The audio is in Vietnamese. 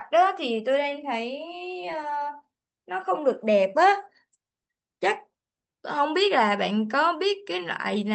đó thì tôi đang thấy ờ, nó không được đẹp á chắc Không biết là bạn có biết cái loại